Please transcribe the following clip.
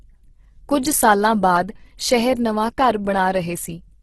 ਕੁੱਝ ਸਾਲਾਂ ਬਾਅਦ ਸ਼ਹਿਰ ਨਵਾਂ ਘਰ ਬਣਾ ਰਹੇ ਸੀ .